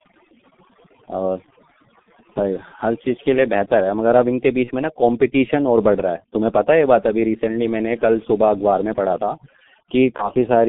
और सही हर चीज़ के लिए बेहतर है मगर अब इनके बीच में ना कंपटीशन और बढ़ रहा है तुम्हें पता है ये बात अभी रिसेंटली मैंने कल सुबह अखबार में पढ़ा था कि काफ़ी सारी